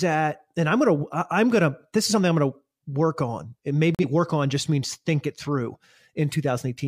that and I'm gonna I'm gonna this is something I'm gonna work on. And maybe work on just means think it through in 2018